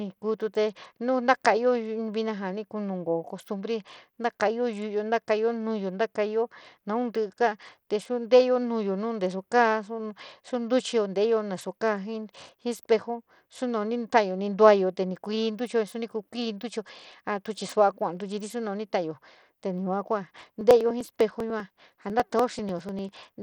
níí kutú te nu na kaíyo vina janí nunke costumbre já na kaíyo yuuyo, tata kaíyo. Vive ídea, te xí ntieyo nuyo yu nasa kaá xí ntuchío nasa kaá sí expeb xí nuní taiayo niñtayó xí kup tuchío xí nií ku ku mitochío a síxí kua na kítu xintayorí sí pnohíto. Yua kua niteyo saní espejo yua te naú xintiyo te saní